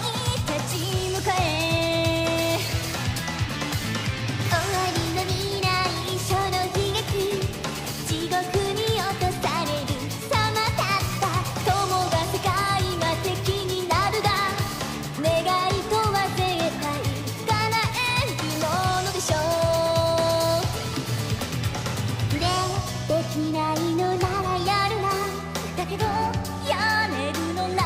けどやれるのな